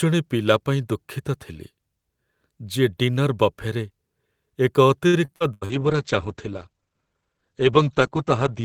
ଜଣେ ପିଲା ପାଇଁ ଦୁଃଖିତ ଥିଲି ଯିଏ ଡିନର୍ ବଫେରେ ଏକ ଅତିରିକ୍ତ ଦହିବରା ଚାହୁଁଥିଲା ଏବଂ ତାକୁ ତାହା